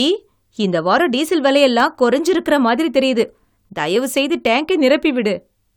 இந்த வாரம் டீசல் விலையெல்லாம் குறைஞ்சு இருக்கிற மாதிரி தெரியுது. தயவுசெய்து டேங்கை நிரப்பி விடு.